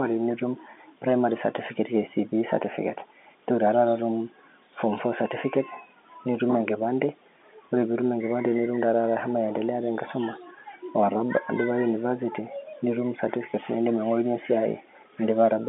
cs]nitum primary certificate nitum kcpe certificate, nitum form four certificate ntum enkipande. nilo taata aendelea te nkisuma oo taa idipa university nitum taa enkardasi nitumie esiai.